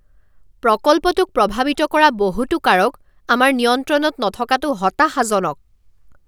প্ৰকল্পটোক প্ৰভাৱিত কৰা বহুতো কাৰক আমাৰ নিয়ন্ত্ৰণত নথকাটো হতাশাজনক।